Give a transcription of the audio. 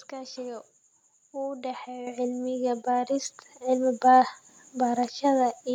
iskaashiga u dhexeeya cilmi-baarayaasha